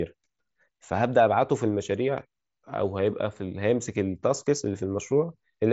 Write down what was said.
فهبدأ أبعته في المشاريع أو هيبقى في ال... هيمسك التاسكس اللي في المشروع اللي